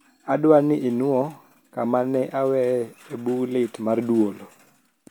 adwa ni inuo kamene aweye e buk lit mar duol